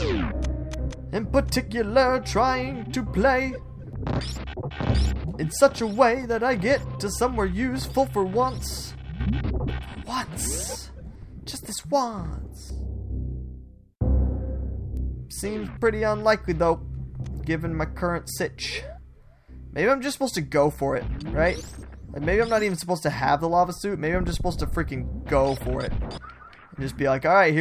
in particular trying to play in such a way that I get to somewhere useful for once. Once. Just this once. Seems pretty unlikely though, given my current sitch. Maybe I'm just supposed to go for it, right? Like maybe I'm not even supposed to have the lava suit. Maybe I'm just supposed to freaking go for it. And just be like, alright, here